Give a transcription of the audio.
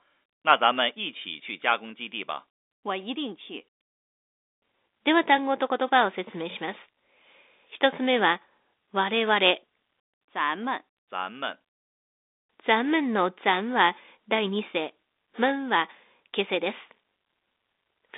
那咱们一起去加工基地吧。我一定去。では単語と言葉を説明します。一つ目は、我々。咱们。咱们。咱们の咱は第二世。文は形成です。